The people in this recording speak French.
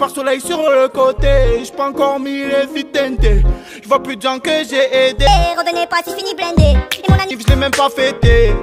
pare soleil sur le côté. J'ai pas encore mis les vitentes. Je vois plus de gens que j'ai aidés Revenez pas si je finis blindé. Et mon anniv, je l'ai même pas fêté.